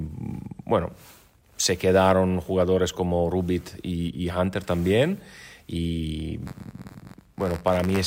bueno, se quedaron jugadores como Rubit y, y Hunter también. Y bueno, para mí es